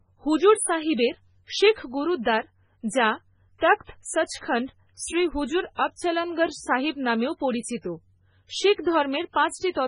হুজুর সাহিবের শিখ গুরুদ্বার, যা তখত সচখন্ড শ্রী হজুর আবচলনগর সাহিব নামেও পরিচিত, শিখ ধর্মের পাঁচটি